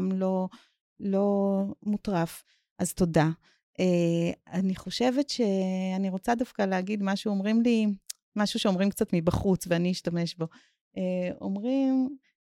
לא, לא מוטרף, אז תודה. אה, אני חושבת שאני רוצה דווקא להגיד משהו, אומרים לי, משהו שאומרים קצת מבחוץ ואני אשתמש בו. אה, אומרים,